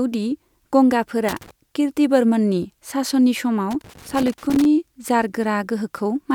दि गंगाफोरा कीर्तिवर्मननि शासननि समाव चालुक्यनि जारगोरा गोहोखौ